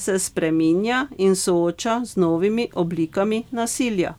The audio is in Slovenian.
se spreminja in sooča z novimi oblikami nasilja.